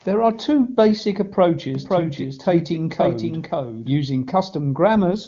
There are two basic approaches to dictating code: using custom grammars